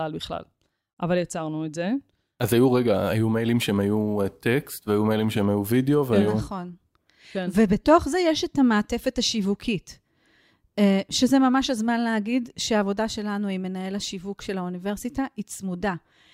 בכלל. אבל יצרנו את זה. אז היו, רגע, היו מיילים שהם היו אה, טקסט, והיו מיילים שהם היו וידאו, כן, והיו... נכון. כן. ובתוך זה יש את המעטפת השיווקית. אה, שזה ממש הזמן להגיד שהעבודה שלנו עם מנהל השיווק של האוניברסיטה היא צמודה.